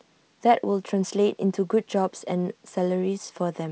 that will translate into good jobs and salaries for them